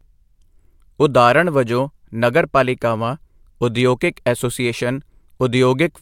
ਉਦਾਹਰਣ ਵਜੋਂ, ਨਗਰ ਪਾਲਿਕਾਵਾਂ, ਉਦਯੋਗਿਕ ਐਸੋਸੀਏਸ਼ਨ, ਉਦਯੋਗਿਕ